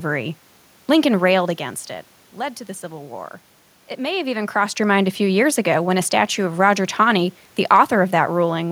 slavery. Lincoln railed against it, led to the Civil War. It may have even crossed your mind a few years ago when a statue of Roger Taney, the author of that ruling,